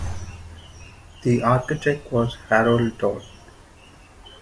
The architect was Harold Dod.